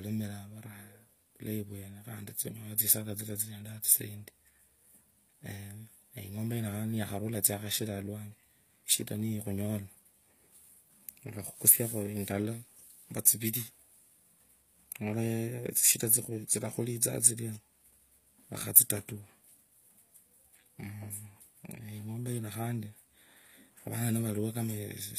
oralimilia vulayi vwene nonyala tsisutsa nilandaa tsisendi naa ing’ombe ino niwakhakusia tsekhutsula alawanyi unyula shida niikhunyola unyala khukusiakhu indala numba tsiriri nonyola tsishida tsilakhulitsia tsilia wakhatsiatua ing’ombe yino khandi nivaliwu